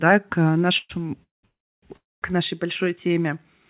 да, к, нашему, к нашей большой теме